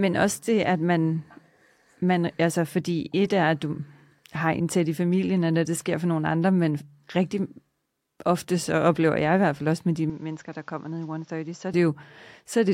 men også det, at man man, altså, fordi et er, at du har en tæt i familien, og det sker for nogle andre, men rigtig ofte så oplever jeg i hvert fald også med de mennesker, der kommer ned i 130, så er det jo så er det